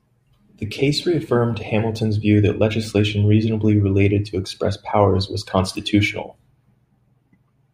The case reaffirmed Hamilton's view that legislation reasonably related to express powers was constitutional.